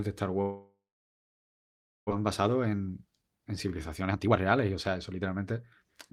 de Star Wars estaban basados en, en civilizaciones antiguas reales. Y, o sea, eso literalmente